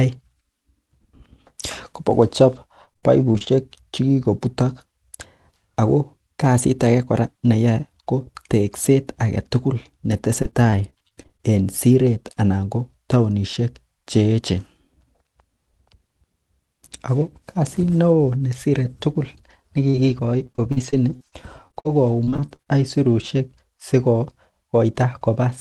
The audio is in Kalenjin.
kobakochop baibushek chekikobutok ako kasit age neyae kobtekset agetugul netesetai en Siret anan ko taonishiek cheyechen ako kasit neon Cheshire tugul nekikikoi oficit nitet kokoumak AK sirushek sikokoito Koba